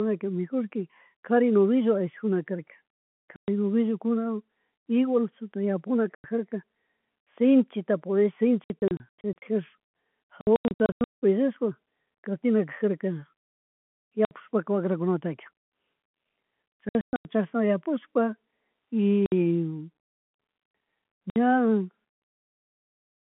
chaykunaka mejor que kari novillo aysajunakarka, kari novillo kunawan igual chuta yapuna kajarka shinchita purish, shinchita chaytijarish jawaman calzonta pillashpa katinakajar yapushpaka wagrakunataka, chashna, chashna yapushpa y ña